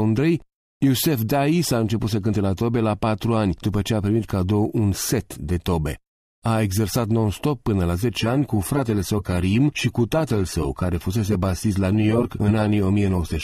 Londrei, Youssef Dais a început să cânte la tobe la patru ani, după ce a primit cadou un set de tobe. A exersat non-stop până la 10 ani cu fratele său Karim și cu tatăl său, care fusese basist la New York în anii